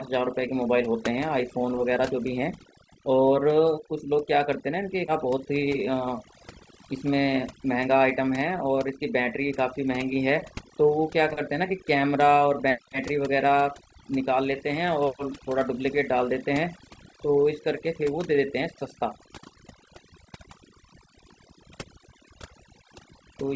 हजार रुपए के मोबाइल होते हैं आईफोन वगैरह जो भी हैं और अ, कुछ लोग क्या करते हैं ना इनके बहुत ही अ, इसमें महंगा आइटम है और इसकी बैटरी काफ़ी महंगी है तो वो क्या करते हैं ना कि कैमरा और बैटरी वगैरह निकाल लेते हैं और थोड़ा डुप्लीकेट डाल देते हैं तो इस करके फिर वो दे देते हैं सस्ता तो